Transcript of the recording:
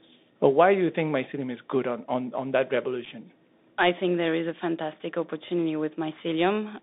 Or why do you think mycelium is good on, on, on that revolution? I think there is a fantastic opportunity with mycelium.